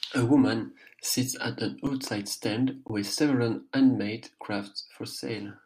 A woman sits at an outside stand with several hand made crafts for sale.